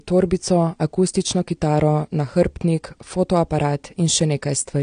torbico, akustično kitaro, nahrbtnik, fotoaparat in še nekaj stvari.